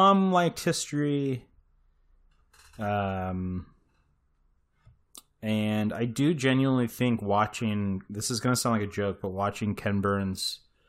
mom liked history, um, and I do genuinely think watching this is going to sound like a joke, but watching Ken Burns'